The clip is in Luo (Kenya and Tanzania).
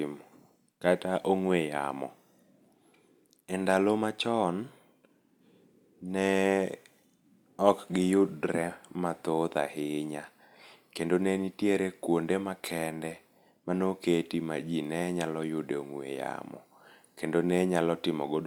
kata ongwe yamo e ndalo ma chon ne ok gi yudre ma thoth ahinya kendo ne nitiere kwonde ma kende mano oketi ma ji ne nyalo yudo e ongwe yamo kendo ne nyalo timo godo